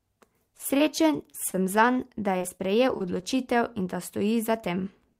Srečen sem zanj, da je sprejel odločitev in da stoji za tem.